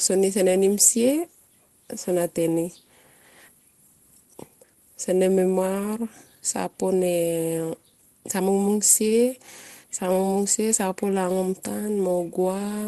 soni sene nimsie pe sona tein sene me mar sa pone mo mungsie sa po langomtan mo gua